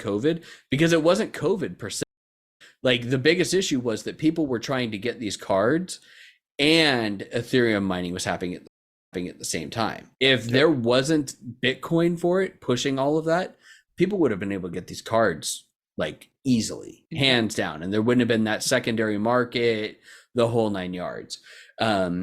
covid because it wasn't covid per se like the biggest issue was that people were trying to get these cards and Ethereum mining was happening at the same time. If yep. there wasn't Bitcoin for it pushing all of that, people would have been able to get these cards like easily, hands down, and there wouldn't have been that secondary market, the whole nine yards. Um,